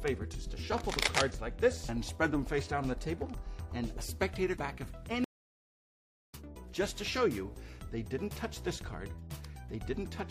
favorites is to shuffle the cards like this and spread them face down on the table, and a spectator back of any Just to show you, they didn't touch this card, they didn't touch